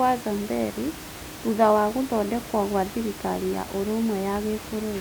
wa Zamberi thutha wa gũthondekwo gwa thĩrikari ya ũrũmwe ya gĩbũrũri